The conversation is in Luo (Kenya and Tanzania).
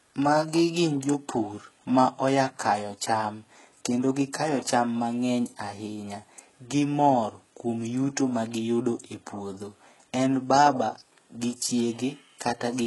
Magi gin jopur ma oya kayo cham, kendo gi kayo cham mang'eny ahinya. Gimor kuom yuto ma giyudo e puodho, en baba gi chiege kata gi